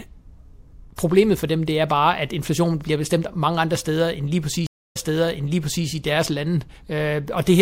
Problemet for dem, det er bare, at inflationen bliver bestemt mange andre steder end lige præcis i deres lande. Øh, og det